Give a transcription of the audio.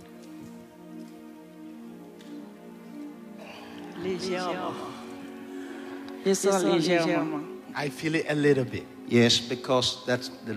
Je sens légèrement. I feel it a little bit. Yes, because that's the